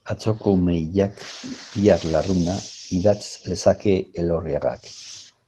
Atzoko ume hilak, bihar lurruna, idatz lezake Elorriagak.